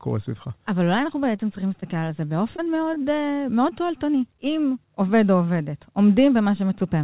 קורה סביבך. אבל אולי אנחנו בעצם צריכים להסתכל על זה באופן מאוד, אה, מאוד תועלתני. אם עובד או עובדת עומדים במה שמצופה